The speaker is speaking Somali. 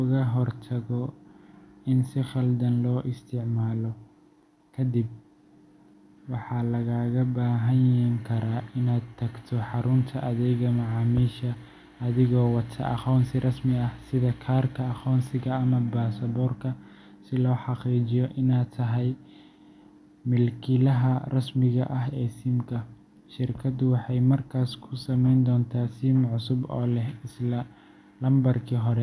hortago in si khaldan loo isticmaalo. Kadib, waxaa lagaaga baahan karaa inaad tagto xarunta adeegga macaamiisha adigoo wata aqoonsi rasmi ah sida kaarka aqoonsiga ama baasaboorka si loo xaqiijiyo inaad tahay milkiilaha rasmiga ah ee SIM-ka. Shirkaddu waxay markaas kuu samayn doontaa SIM cusub oo leh isla lambarkii hore,